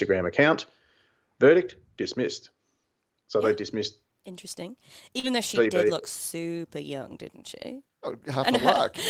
Instagram account. Verdict dismissed. So yeah. they dismissed. Interesting. Even though she VB. did look super young, didn't she? Oh, half a luck.